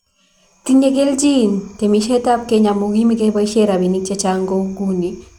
Tinye kelchin temisietab keny amun kimakeboisien robinik chechang kou inguni